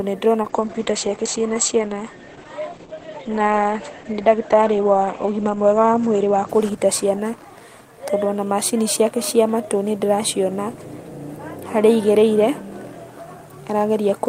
nĩndĩrona kombiuta ciake ciĩna ciana. Naa nĩ ndagĩtarĩ wa ũgima mwega wa mwĩrĩ wa kũrigita ciana, tondũ ona macini ciake cia matũ nĩndĩraciona harĩa aigĩrĩire, arageria